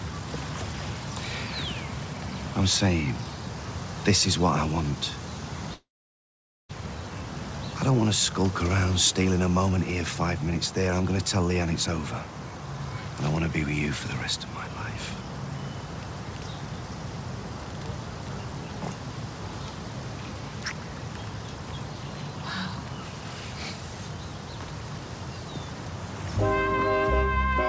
I'm saying this is what I want. I don't want to skulk around, stealing a moment here, five minutes there. I'm going to tell Leanne it's over. And I want to be with you for the rest of my life.